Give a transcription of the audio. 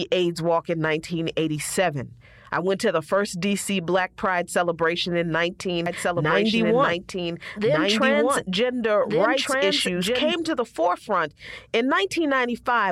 AIDS walk in 1987. I went to the first DC Black Pride celebration in 1991. Then transgender rights issues came to the forefront in 1995